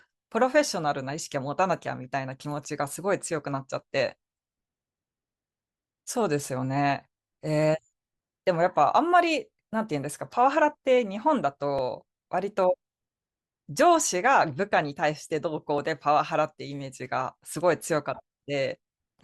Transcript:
う、プロフェッショナルな意識を持たなきゃみたいな気持ちがすごい強くなっちゃって。そうですよね。えーでもやっぱあんまり、なんて言うんですか、パワハラって日本だと、割と上司が部下に対してどうこうでパワハラってイメージがすごい強かったので、